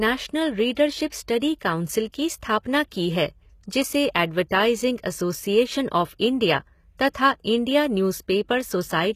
national readership study council की स्थापना की है जिसे एडवर्टाइजिंग एसोसिएशन ऑफ़ इंडिया तथा इंडिया न्यूज़पेपर सोसाइटी